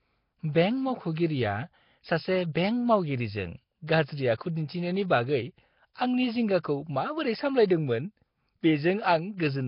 bank मावख'गिरिया सासे bank मावगिरिजों गाज्रि आखु दिनथिनायनि बागै आंनि जिंगाखौ माबोरै सामलायदोंमोन, बेजों आं गोजोन्नाय